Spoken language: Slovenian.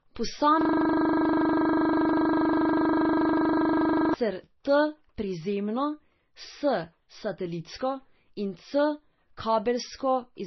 Posamezne sicer T prizemno, S satelitsko in C kabelsko